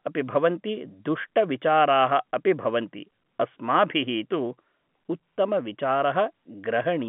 अपि भवन्ति दुष्टविचाराः अपि भवन्ति अस्माभिः तु उत्तमविचारः